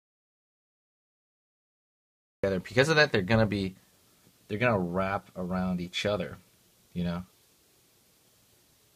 together. Because of that, they're going to be, they're going to wrap around each other, you know?